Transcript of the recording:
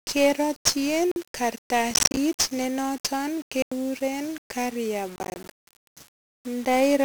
kerotyin kartasit ne noton keguren carrier bag. Ndairat